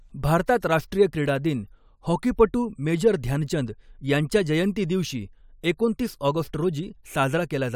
भारतात राष्ट्रीय क्रीडा दिन हॉकीपटू मेजर ध्यानचंद यांच्या जयंती दिवशी, एकोणतीस ऑगस्ट रोजी साजरा केला